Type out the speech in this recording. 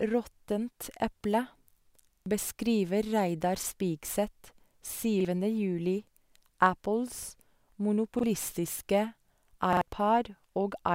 råttent eple» beskriver Reidar Spigseth 7. juli Apples monopolistiske iPod- og